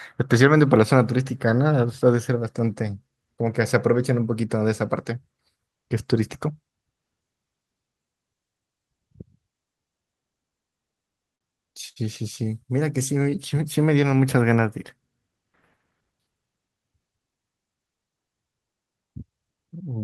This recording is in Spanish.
Especialmente para la zona turística, ¿no? O ha de ser bastante, como que se aprovechan un poquito de esa parte que es turístico. Sí, sí, sí. Mira que sí, me- sí, sí me dieron muchas ganas de ir.